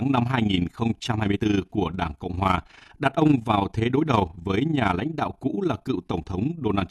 năm 2024 của Đảng Cộng Hòa, đặt ông vào thế đối đầu với nhà lãnh đạo cũ là cựu Tổng thống Donald